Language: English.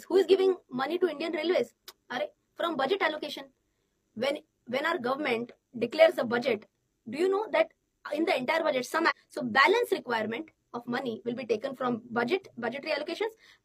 Who is giving money to Indian Railways? Are, from budget allocation. When, when our government declares a budget, do you know that in the entire budget, some So balance requirement of money will be taken from budget, budgetary allocations